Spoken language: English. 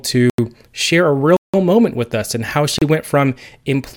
to share a real moment with us and how she went from